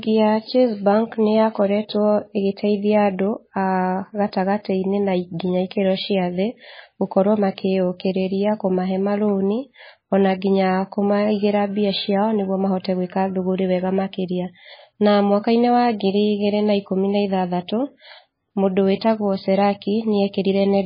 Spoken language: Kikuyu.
ya Chase Bank nĩyakoretwo ĩgĩteithia andũ a gatagatĩ-inĩ na nginya ikĩro cia thĩ gũkorwo makĩyũkĩrĩria, kũmahe marũni, ona nginya kũmaigĩra mbia ciao nĩguo mahote gwĩka thũgũrĩ wega makĩria. Na mwaka-inĩ wa ngiri igĩrĩ na ikũmi na ithathatũ, mũndũ wĩtagwo Seraki nĩekĩrire